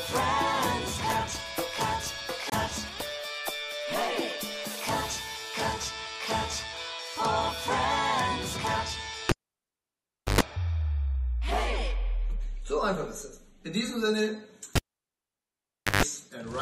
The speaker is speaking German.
life of the In diesem Sinne, peace and rock